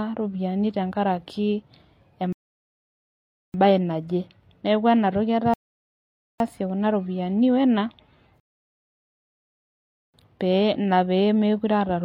ropiyiani tenkaraki embae naje ore kuna ropiyiani wena naa ina peyie meekure aata